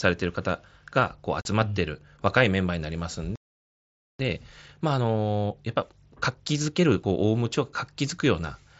れてる方がこ集まってる若いメンバーになりますんで、まああのやっぱ活気づけるこう大務町が活気づくような